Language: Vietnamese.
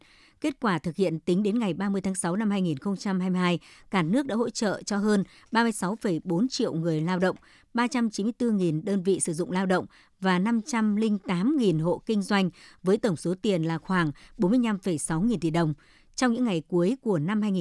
Kết quả thực hiện tính đến ngày 30 tháng 6 năm 2022, cả nước đã hỗ trợ cho hơn 36,4 triệu người lao động, 394.000 đơn vị sử dụng lao động và 508.000 hộ kinh doanh với tổng số tiền là khoảng 45,6 nghìn tỷ đồng. Trong những ngày cuối của năm